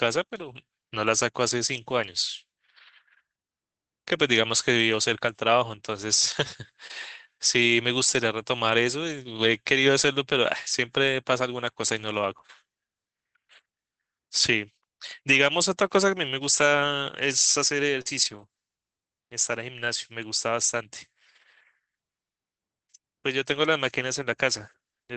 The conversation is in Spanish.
casa, pero no la saco hace cinco años. Que pues digamos que vivo cerca al trabajo, entonces sí me gustaría retomar eso. y lo He querido hacerlo, pero ah, siempre pasa alguna cosa y no lo hago. Sí, digamos otra cosa que a mí me gusta es hacer ejercicio. estar al gimnasio, me gusta bastante. Pues yo tengo las máquinas en la casa, yo